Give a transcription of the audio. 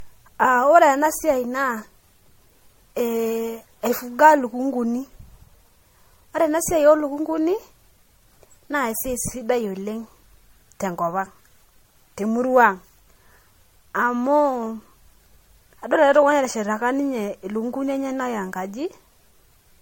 Ore ena siai naa aifunga lukunkuni ,ore ena siai oolukunkuni naa esiai sidai oleng tenkopang amu adol ake likae tungani eteshataki lukunkuni enyenak enkaji